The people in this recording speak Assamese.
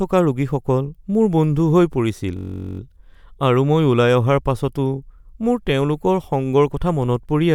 থকা ৰোগীসকল মোৰ বন্ধু হৈ পৰিছিল আৰু মই ওলাই অহাৰ পাছতো মোৰ তেওঁলোকৰ সংগৰ কথা মনত পৰি